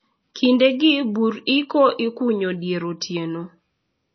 Kindegi bur iko ikunyo dier otieno.